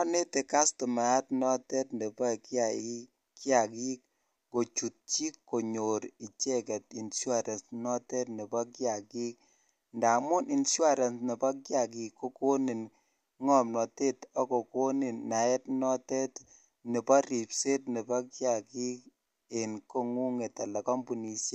Onete custumayat noton neboen kiiaik kiyakik kochutyi konyo icheget insurance notin nebo kiyakikindamun insurance nebo kiyakik kokonin komnotet ak kokonin naet nebo ribset nebo kiyakik en kongung ala kampunishek